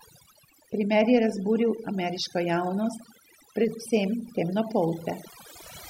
Primer je razburil ameriško javnost, predvsem temnopolte.